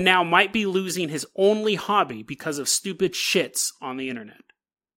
now might be losing his only hobby because of stupid shits on the internet.